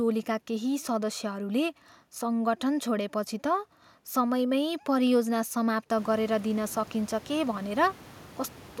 टोलीका केही सदस्यहरूले सङ्गठन छोडेपछि त समयमै परियोजना समाप्त गरेर दिन सकिन्छ के भनेर कस्तो